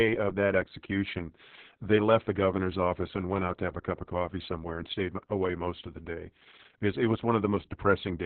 of that execution, they left the governor's office and went out to have a cup of coffee somewhere and stayed away most of the day because it was one of the most depressing